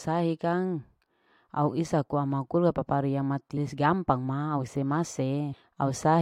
sahe kang au isa ko ama korue papari au iris gampang ma au se mase au sahea